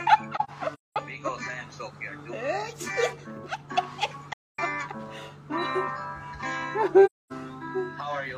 because I am so here too. Eh, How are